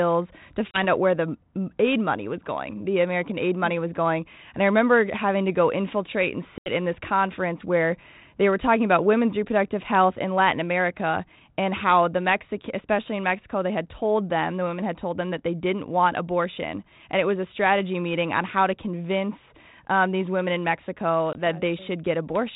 bills to find out where the aid money was going, the American aid money was going. And I remember having to go infiltrate and sit in this conference where they were talking about women's reproductive health in Latin America and how the Mexican, especially in Mexico, they had told them, the women had told them that they didn't want abortion. And it was a strategy meeting on how to convince um, these women in Mexico that they should get abortions,